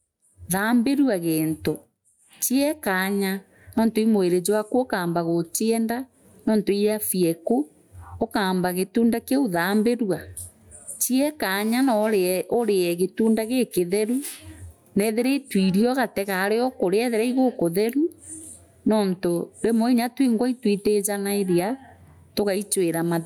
thambinua ginthi chiee kanya nontu li mwiri jwaku ukaamba guchienda aontu li afyeku ukamba gitunda kiu thaambirua chiee kanya noorie gitunda gikithem neothiira ii twirio ugategario ukaria eethira igukutheru nontu rimwe nya twingwa itwitijanainia tugaichwira